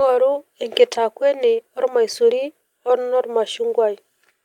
ngoru enkitakweni ormaisuri oo ormachungwai